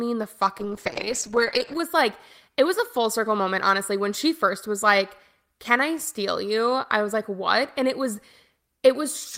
me in the fucking face, where it was like, it was a full circle moment, honestly, when she first was like, Can I steal you? I was like, What? And it was, it was